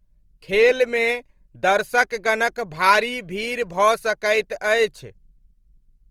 खेलमे दर्शकगणक भारी भीड़ भऽ सकैत अछि।